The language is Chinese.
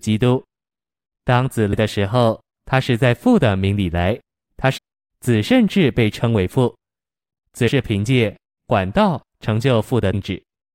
基督。当子来的时候，他是在父的名里来，他是子甚至被称为父。子是凭借管道成就父的定旨，